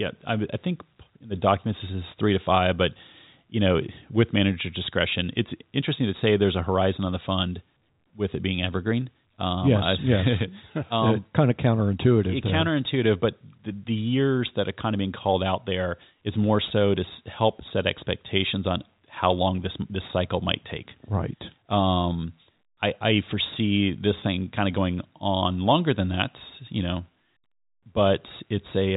yeah. I, I think in the documents this is three to five, but you know, with manager discretion, it's interesting to say there's a horizon on the fund with it being evergreen. Um, yes, I, yes. Uh, um, kind of counterintuitive. It, counterintuitive, but the, the years that are kind of being called out there is more so to help set expectations on how long this this cycle might take. Right. Um, I, I foresee this thing kind of going on longer than that, you know, but it's a,